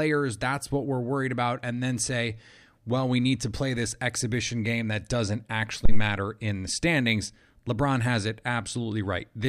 players, that's what we're worried about, and then say, well, we need to play this exhibition game that doesn't actually matter in the standings. LeBron has it absolutely right.